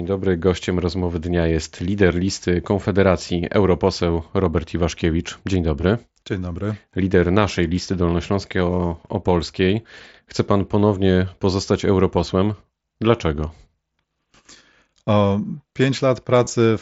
dobry. Gościem rozmowy dnia jest lider listy Konfederacji, europoseł Robert Iwaszkiewicz. Dzień dobry. Dzień dobry. Lider naszej listy dolnośląskiej polskiej. Chce pan ponownie pozostać europosłem. Dlaczego? O, pięć lat pracy w